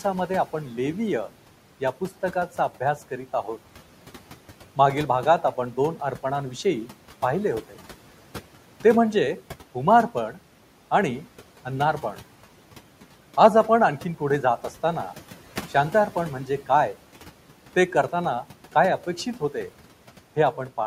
दिवसामध्ये आपण लेवीय या पुस्तकाचा अभ्यास करीत आहोत मागील भागात आपण दोन अर्पणांविषयी पाहिले होते ते म्हणजे हुमार्पण आणि अन्नार्पण आज आपण आणखीन पुढे जात असताना शांतार्पण म्हणजे काय ते करताना काय अपेक्षित होते हे आपण